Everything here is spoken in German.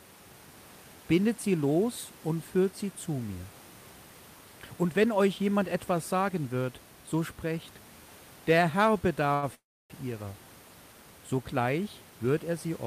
Bindet sie los und führt sie zu mir. Und wenn euch jemand etwas sagen wird, so sprecht, der Herr bedarf ihrer, sogleich wird er sie